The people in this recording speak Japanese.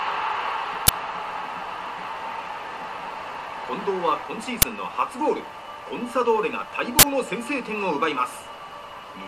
近藤は今シーズンの初ゴールコンサドーレが待望の先制点を奪います